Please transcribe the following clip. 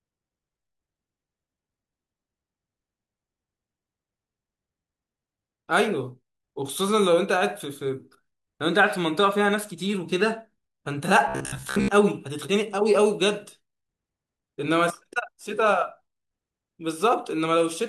ايوه وخصوصا لو انت قاعد في, في لو انت قاعد في منطقه فيها ناس كتير وكده فانت لا انت هتتخنق قوي هتتخنق قوي قوي بجد انما الشتاء بالظبط انما لو الشتاء